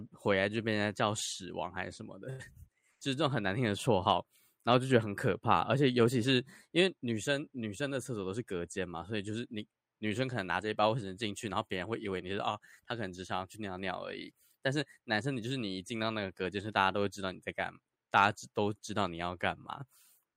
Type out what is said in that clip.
回来就被人家叫屎王还是什么的，就是这种很难听的绰号，然后就觉得很可怕，而且尤其是因为女生女生的厕所都是隔间嘛，所以就是你女生可能拿着一包卫生巾进去，然后别人会以为你是哦，她可能只是想要去尿尿而已。但是男生，你就是你一进到那个隔间，是大家都会知道你在干嘛，大家知都知道你要干嘛，